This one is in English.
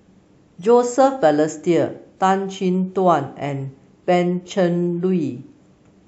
Joseph Balestier Tan Chin Tuan and Pan Cheng Lui